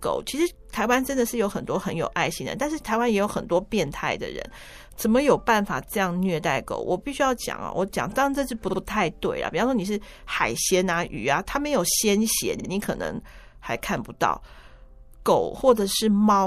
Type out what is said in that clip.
狗？其实台湾真的是有很多很有爱心的但是台湾也有很多变态的人，怎么有办法这样虐待狗？我必须要讲啊，我讲，当然这是不太对啊。比方说你是海鲜啊、鱼啊，它没有鲜血，你可能还看不到。狗或者是猫，